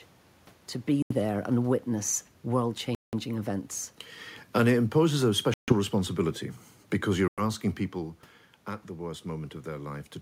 to be there and witness world changing events. And it imposes a special responsibility because you're asking people at the worst moment of their life to